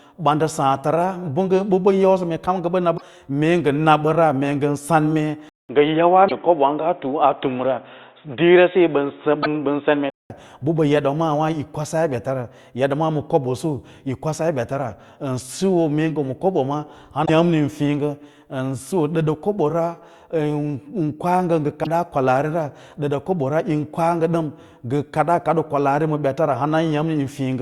ɓan dəsaãtəra ɓa ɓən yausə kama ngə na mee ngə na ɓara ngən sen mee ngə yawaa mee kobowaaga a tum ra diira siyo bən sen mee bəɓa edamaawiyi kwaɓaa ɓetara eɗa maa ma kob ꞌusu yi kwasan ɓetara ən siyo mee ngə kobo ma hanayamni yin fiĩ ngə kobo ma hana yamni yin fiĩ ngə ən siyo ɗəda kobora ən kwa ngə ngə kadaa kwalaari ma, ɗəɗa kobora yim kwa ngə ɗəm ngə kaɗa kaɗoo kwalaariwa ma ɓeta ra, hanayamni yin fiĩ